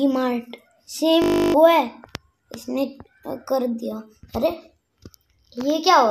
mart same लोगो है इसने कर दिया अरे ये क्या हो